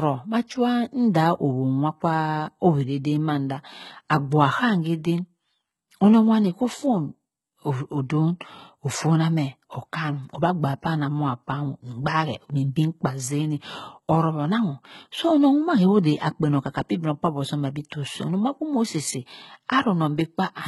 machua nda owon makwa owire eden mandah abua han eden, onong wani kofun odun ofonah meh okanum abua kpam onowum abu kpang oh mgbahe obi idey nkpa zaineh orowo onanghum so nong duma kewo deh akpien oka ka kpi igbmokpabi ozomeh bi toh seh onong duma kumo sisi aruong bi kpa